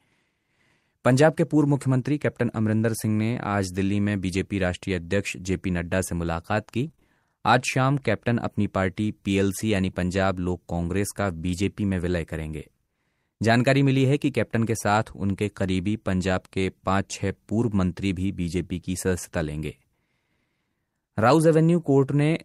पंजाब के पूर्व मुख्यमंत्री कैप्टन अमरिंदर सिंह ने आज दिल्ली में बीजेपी राष्ट्रीय अध्यक्ष जेपी नड्डा से मुलाकात की आज शाम कैप्टन अपनी पार्टी पीएलसी यानी पंजाब लोक कांग्रेस का बीजेपी में विलय करेंगे जानकारी मिली है कि कैप्टन के साथ उनके करीबी पंजाब के पांच छह पूर्व मंत्री भी बीजेपी की सदस्यता लेंगे राउज एवेन्यू कोर्ट ने